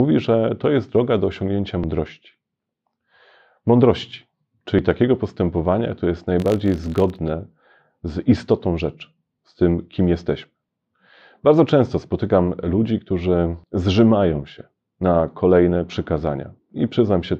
mówi, że to jest droga do osiągnięcia mądrości. Mądrości, czyli takiego postępowania, które jest najbardziej zgodne z istotą rzeczy, z tym, kim jesteśmy. Bardzo często spotykam ludzi, którzy zrzymają się na kolejne przykazania. I przyznam się